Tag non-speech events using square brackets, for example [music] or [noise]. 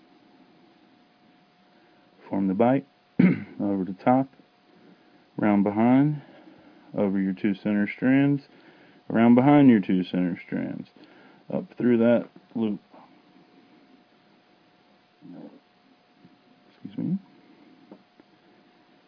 Form the bite, [clears throat] over the top, round behind, over your two center strands, around behind your two center strands, up through that loop.